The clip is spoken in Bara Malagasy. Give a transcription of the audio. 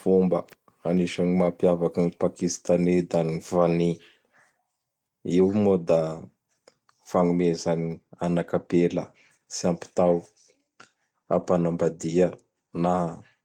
fomba anisan mampiavaky gny Pakistanais da gny "Vany". Io moa da fagnomeza gn anak apela tsy ampy tao hapanambadia na